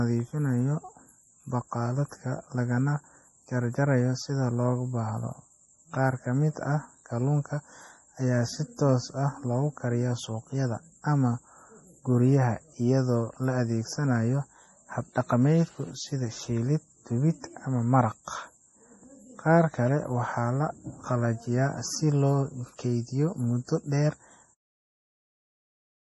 nadiifiyo balaqda, lagana jarjaro sida loogu baahdo. Qaar ka mid ah kalluunka ayaa si toos ah loogu kariyaa suuqyada ama guryaha, iyadoo la adeegsanayo hab dhaqameedyo sida shiilid, dubid ama maraq. Qaar kale waxaa la qalajiyaa si loo keydiyo muddo dheer ama loo dhoofiyo